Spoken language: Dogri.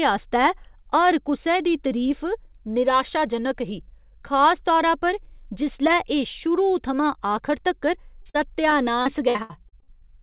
आस्तै हर कुसै दी तरीफ निराशाजनक ही, खास तौरा पर जिसलै एह् शुरू थमां आखर तक्कर सत्यानास गै हा।